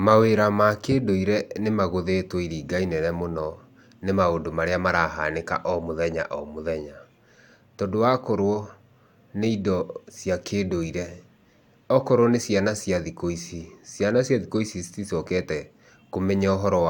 Mawĩra ma kĩndũire nĩ magũthĩtwo iringa inene mũno nĩ maũndũ marĩa marahanĩka o mũthenya o mũthenya. Tondũ wakorwo nĩ indo cia kĩndũire, okorwo nĩ ciana cia thikũ ici, ciana cia thikũ ici citicokete kũmenya ũhoro